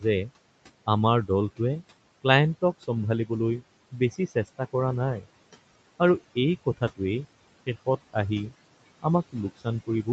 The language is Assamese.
যে আমাৰ দলটোৱে ক্লায়েণ্টক চম্ভালিবলৈ বেছি চেষ্টা কৰা নাই আৰু এই কথাটোৱেই শেষত আহি আমাক লোকচান কৰিবও